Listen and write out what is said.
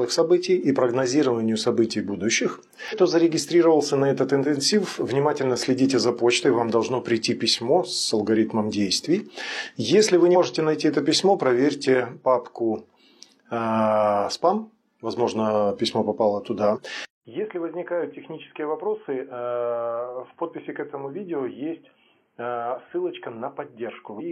событий и прогнозированию событий будущих. кто зарегистрировался на этот интенсив, внимательно следите за почтой, вам должно прийти письмо с алгоритмом действий. Если вы не можете найти это письмо, проверьте папку э, «Спам», возможно, письмо попало туда. Если возникают технические вопросы, э, в подписи к этому видео есть э, ссылочка на поддержку. и